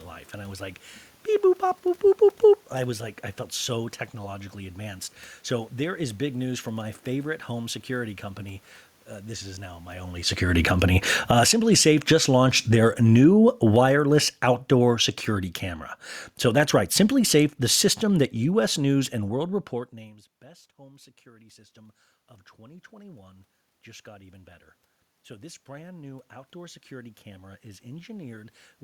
life. And I was like, beep, boop, bop, boop, boop, boop, boop. I was like, I felt so technologically advanced. So there is big news from my favorite home security company, uh, this is now my only security company. Uh, SimpliSafe just launched their new wireless outdoor security camera. So that's right, SimpliSafe, the system that U.S. News and World Report names best home security system of 2021, just got even better. So, this brand new outdoor security camera is engineered